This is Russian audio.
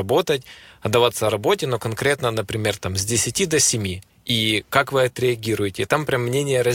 работать, отдаваться работе, но конкретно, например, там с 10 до 7. И как вы отреагируете? И там прям мнения